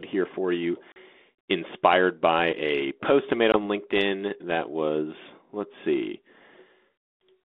here for you, inspired by a post I made on LinkedIn that was, let's see, it